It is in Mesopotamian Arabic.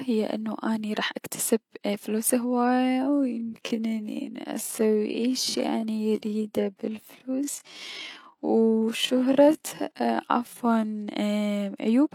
هي انو اني راح اكتسب فلوس هواية و ممكن انو يسوي اي شي اليريده بلفلوس و شهرته- عفوا عيوبها